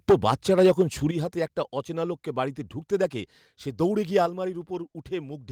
বাচ্চাটা যখন ছুরি হাতে একটা অচেনা লোককে বাড়িতে ঢুকতে দেখে, সে দৌড়ে গিয়ে আলমারির উপর উঠে মুখ